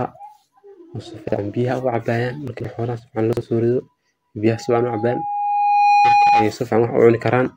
oo si fican biyaha oga cabayan, marka xolaha si fican looso rido, biyaha su fican u cabaan marka ayay si fican wax u cuni